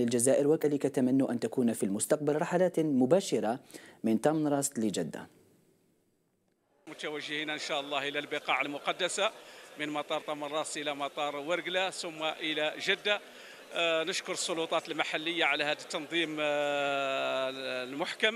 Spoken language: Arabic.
للجزائر وكذلك تمنوا أن تكون في المستقبل رحلات مباشرة من تمنرس لجدة متوجهين إن شاء الله إلى البقاع المقدسة من مطار تمنرس إلى مطار ورقلة ثم إلى جدة آه، نشكر السلطات المحليه على هذا التنظيم آه، المحكم